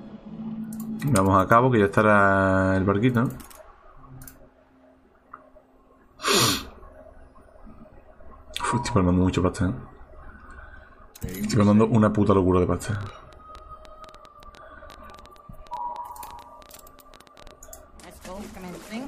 Vamos a cabo, que ya estará el barquito, estoy palmando mucho pasta, Estoy palmando una puta locura de pasta.